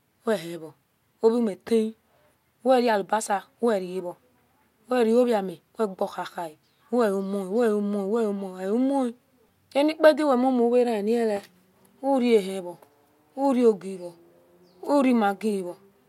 wehio omimetan we ylebase welave welaomi weguhuhua welima weuwna weuma owma enipadia wemumuvarno uhien o urogi oo remaggi o